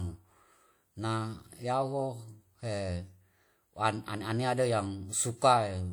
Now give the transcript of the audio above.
Na yauho he wan ane anea da yang sukae